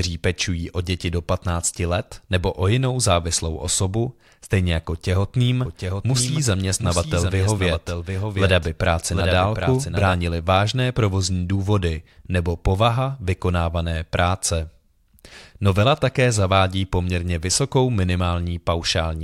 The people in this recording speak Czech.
pečují o děti do 15 let nebo o jinou závislou osobu, stejně jako těhotným, musí zaměstnavatel vyhovět. Leda by práci na dálku bránili vážné provozní důvody nebo povaha vykonávané práce. Novela také zavádí poměrně vysokou minimální paušální